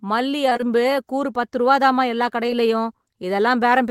மல்லி அரும்பு கூறு பத்து ருபா தான்மா எல்லாக் கடையிலயும், இதெல்லாம் பேரம்